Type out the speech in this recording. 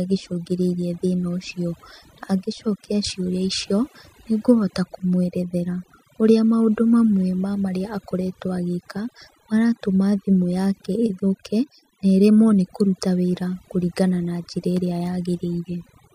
gĩcũngĩrĩirie thĩna ũcio. Angĩcokia ciũria icio, nĩngũhota kũmwerethera ũrĩa maũndũ mamwe ma marĩa akoretwo agĩĩka, maratũma thimũ yake ĩthũke, na ĩremwo nĩ kũruta wĩra kũringana na njĩra ĩrĩa yagĩrĩire.